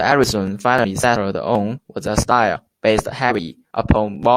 Ellison finally settled on was a style based heavily upon